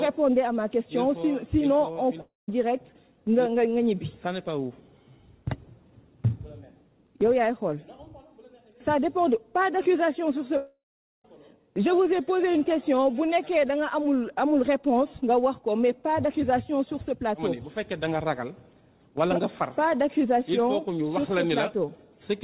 répondez à ma question sinon on coupe direct Ça n'est pas où. ça dépend de pas d'accusation sur ce je vous ai posé une question vous n'avez da nga amul réponse mais pas d'accusation sur ce plateau. Vous faites que nga ragal. wala pas d'accusation sur ce plateau il faut que nous